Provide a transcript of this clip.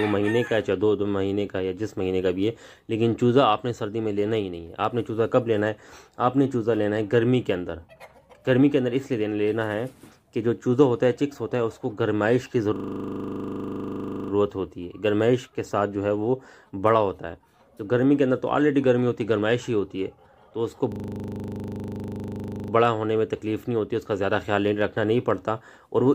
वो महीने का है चाहे दो दो महीने का या जिस महीने का भी है लेकिन चूज़ा आपने सर्दी में लेना ही नहीं है आपने चूज़ा कब लेना है आपने चूज़ा लेना है गर्मी के अंदर गर्मी के अंदर इसलिए लेना है कि जो चूज़ा होता है चिक्स होता है उसको गर्माइश की ज़रूरत होती है गर्माइश के साथ जो है वो बड़ा होता है तो गर्मी के अंदर तो ऑलरेडी गर्मी होती है गर्माइश ही होती है तो उसको बड़ा होने में तकलीफ़ नहीं होती उसका ज़्यादा ख्याल रखना नहीं पड़ता और वो ईज़िली जो है वो एक आम बंदा भी चूज़े को जो है उसका ख्याल